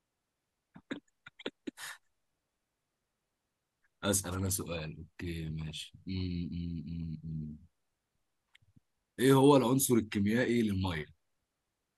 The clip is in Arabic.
اسأل انا سؤال اوكي ماشي مم، مم، مم، مم. ايه هو العنصر الكيميائي للميه